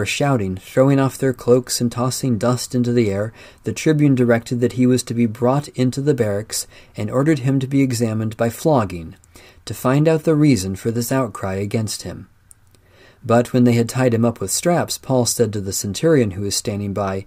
shouting, throwing off their cloaks, and tossing dust into the air, the tribune directed that he was to be brought into the barracks and ordered him to be examined by flogging, to find out the reason for this outcry against him. But when they had tied him up with straps, Paul said to the centurion who was standing by,